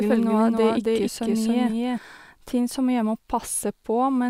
selvfølgelig, nå er det ikke så mye ting som jeg må passe på, men...